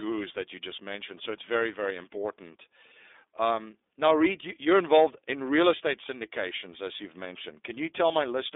gurus that you just mentioned. So it's very, very important. Um, now, Reed, you're involved in real estate syndications, as you've mentioned. Can you tell my listeners